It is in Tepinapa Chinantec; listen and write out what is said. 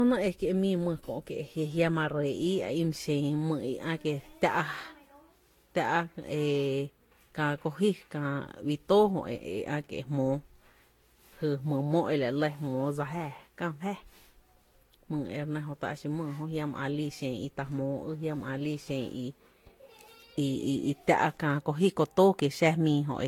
fⱥⱥ’ra jö kie’ mii my kö jiama ree íí a i ma xen my i ä’ kié’ e tⱥ’ kä ko jy, kää ui tóó jö e ä’ kie’ e jmóó jy jmy mó e la lɇ jmoo dsa jáaá kä my jáaá, jmyy e re nɇ jö tá’ xi mýyý a jiama ä’ lii xen i ta jmóó, jiama ä’ lii xen i tⱥ’ kä kó ji kó tóó kiee’ xaa jmii jö